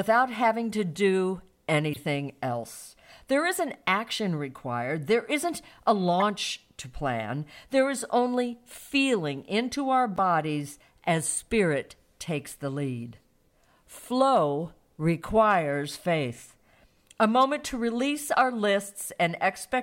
without having to do anything else. There isn't action required. There isn't a launch to plan. There is only feeling into our bodies as spirit takes the lead. Flow requires faith a moment to release our lists and